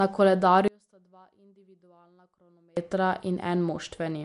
Na koledarju kronometra in en moštveni.